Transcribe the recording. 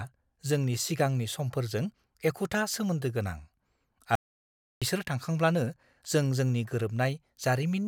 जोंनि सिगांनि समफोरजों एखुथा सोमोन्दो गोनां, बिसोर थांखांब्लानो जों जोंनि गोरोबनाय जारिमिननि